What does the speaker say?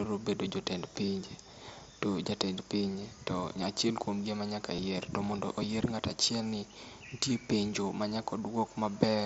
gioro bedo jotend pinje. To jatend pinje, to achiel kuomgi emanyaka yier. To mondo oyier ng'atachielni, nitie penjo manyakoduok maber